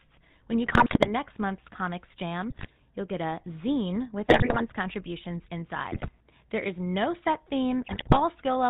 When you come to the next month's comics jam, you'll get a zine with everyone's contributions inside. There is no set theme, and all skill